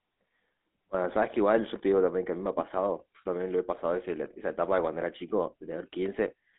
Bueno, sabes que igual yo te digo también que a mí me ha pasado, yo también lo he pasado ese- la- esa etapa de cuando era chico, de tener 15